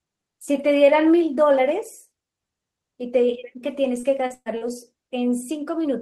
Si te dieran mil dólares y te dijeran que tienes que gastarlos en cinco